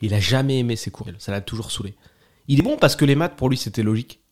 Il a jamais aimé ses cours, Michel. Ça l'a toujours saoulé. Il bon parce que les maths, pour lui, c'était logique.